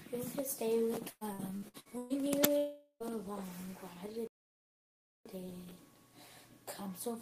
this day would come. We knew it along. Why did it come so